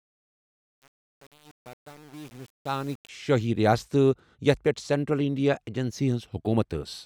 خۄدمختار رِیاستہٕ بنٛیےٚ برطانوی ہنٛدوستانٕکۍ شٲہی ریاستہٕ، یَتھ پٮ۪ٹھ سینٹرل انڈیا ایجنسی ہنٛز حکوٗمت ٲس۔